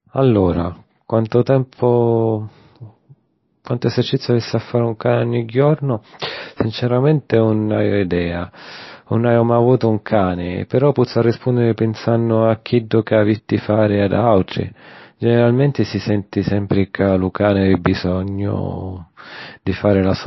Allura... Quantu eserciziu avissi a fari un cani ogni jornu? Sinceramenti nun haiu idea, 'un haiu mai avutu un cani. Però pozzu arrispùnniri pinsannu a chiddu ca vitti fari ad àutri... generalmenti si senti sempri ca lu cani havi bisognu di fari la so